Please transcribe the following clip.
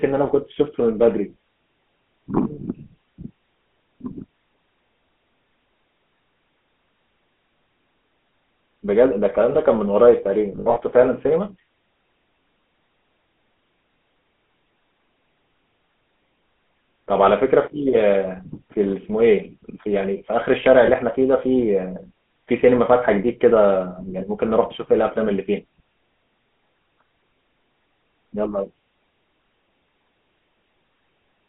ان انا ما كنتش شفته من بدري بجد ده الكلام ده كان من قريب تقريبا رحت فعلا سينما طب على فكره في في ال- اسمه ايه في يعني في اخر الشارع اللي احنا فيه ده في في سينما فاتحه جديد كده يعني ممكن نروح نشوف ايه الافلام اللي فيه يلا